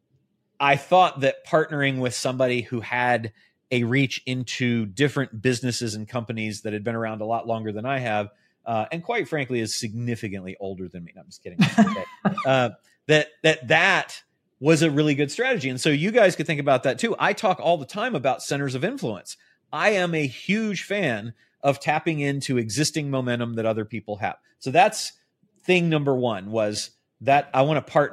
i thought that partnering with somebody who had a reach into different businesses and companies that had been around a lot longer than i have uh, and quite frankly is significantly older than me. No, I'm just kidding. uh, that that that was a really good strategy, and so you guys could think about that too. I talk all the time about centers of influence. I am a huge fan of tapping into existing momentum that other people have. So that's thing number one was that I want to